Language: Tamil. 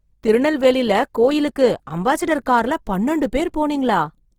திருநெல்வேலில கோயிலுக்கு, அம்பாஸடர் கார்ல பன்னெண்டு பேர் போனீங்களா...